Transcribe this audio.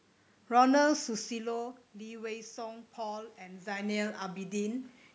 Ronald Susilo Lee Wei Song Paul and Zainal Abidin